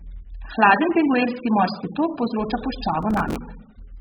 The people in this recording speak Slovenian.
Hladen Benguelski morski tok povzroča puščavo Namib.